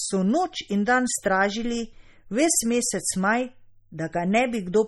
so noč in dan stražili ves mesec maj, da ga ne bi kdo